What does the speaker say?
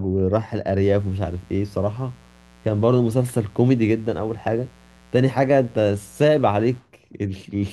وراح الارياف ومش عارف ايه صراحة كان برضو مسلسل كوميدي جدا اول حاجة تاني حاجة انت صعب عليك ال- ال-